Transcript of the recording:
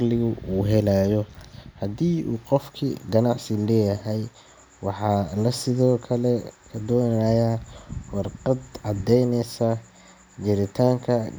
dakhliga uu helayo. Haddii uu qofku ganacsi leeyahay, waxaa la sidoo kale ka doonayaa warqad caddeynaysa jiritaanka